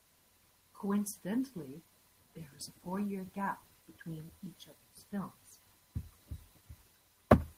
Coincidentally, there is a four-year gap between each of his films.